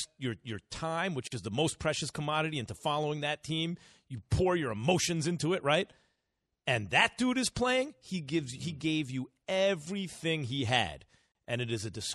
your, your time, which is the most precious commodity, into following that team. You pour your emotions into it, right? And that dude is playing. He gives he gave you everything he had, and it is a